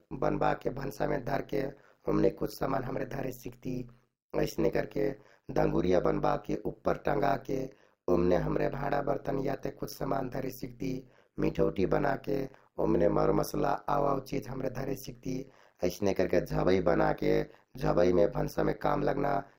बनबाके भन्सामे धरके ओम्‍ने कुछ समान हमरे धरे सिकति । अइसने करके दगुँरिया बनबाके उप्पर टँगाके ओम्‍ने हमरे भाँडा बर्तन याते कुछ समान धरे सिकति । मिठौटि बनाके ओम्‍ने मरमसला आउ समान धरे सिकति अइसने करके झबइ बनाके झबइमे भन्सामे काम लगना